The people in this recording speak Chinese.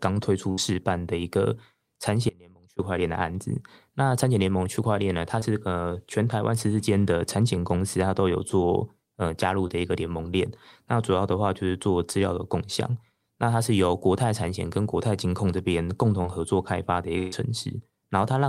刚推出试办的一个产险块链的案子。那产险联盟区块链呢，它是呃全台湾四之间的产险公司，它都有做呃加入的一个联盟链。那主要的话就是做资料的共享。那它是由国泰产险跟国泰金控这边共同合作开发的一个城市。然后它让